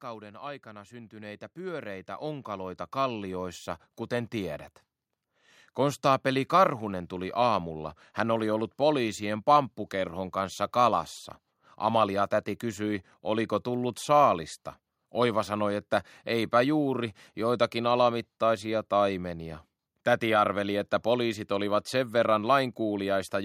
jääkauden aikana syntyneitä pyöreitä onkaloita kallioissa, kuten tiedät. Konstaapeli Karhunen tuli aamulla. Hän oli ollut poliisien pamppukerhon kanssa kalassa. Amalia täti kysyi, oliko tullut saalista – Oiva sanoi, että eipä juuri joitakin alamittaisia taimenia. Täti arveli, että poliisit olivat sen verran lainkuuliaista